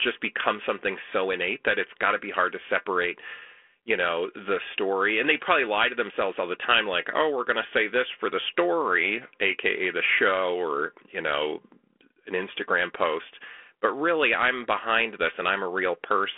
just become something so innate that it's got to be hard to separate, you know, the story. And they probably lie to themselves all the time, like, oh, we're going to say this for the story, AKA the show or, you know, an Instagram post. But really, I'm behind this and I'm a real person.